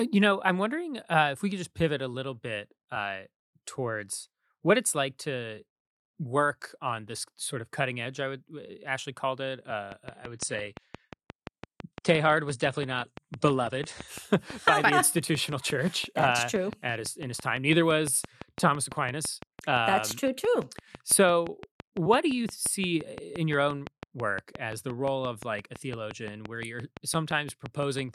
Uh, you know, I'm wondering uh, if we could just pivot a little bit uh, towards what it's like to work on this sort of cutting edge. I would uh, Ashley called it. Uh, I would say Teilhard was definitely not beloved by the institutional church. That's uh, true. At his, in his time, neither was Thomas Aquinas. Um, That's true too. So what do you see uh, in your own work as the role of like a theologian, where you're sometimes proposing